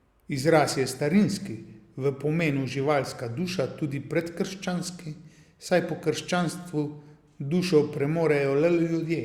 Izraz je starinski, v pomenu živalska duša tudi predkrščanski, saj po krščanstvu dušo premorejo le ljudje.